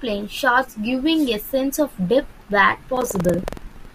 shots giving a sense of depth were possible.